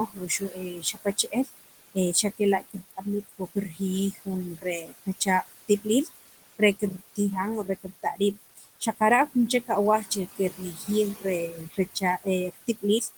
wuxu' xapa¿ che'el xa' kela' kirk'am b'iik wa kirjiyij jun rechaq' ritib'iliil re kitijan o re kirta' riib', xaqara' jun chek awaj che kirjiyij recha ritib'iliil